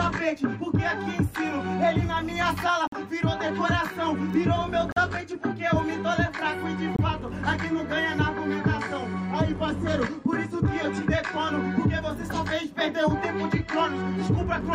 tapete, porque aqui ensino. Ele na minha sala virou decoração, virou o meu tapete, porque o mitola é fraco e de fato aqui não ganha nada parceiro Por isso que eu te decono Porque você só fez perder o tempo de Cronos Desculpa,